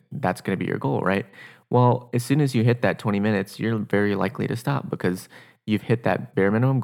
that's going to be your goal, right? Well, as soon as you hit that 20 minutes, you're very likely to stop because you've hit that bare minimum